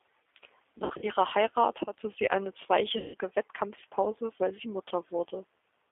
Nach ihrer Heirat hatte sie eine zweijährige Wettkampfpause, weil sie Mutter wurde.